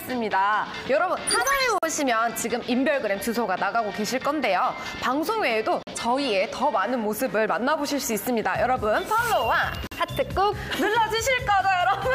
하겠습니다. 여러분, 하나에 오시면 지금 인별그램 주소가 나가고 계실 건데요. 방송 외에도 저희의 더 많은 모습을 만나보실 수 있습니다. 여러분, 팔로우와 하트 꾹 눌러주실 거죠, 여러분?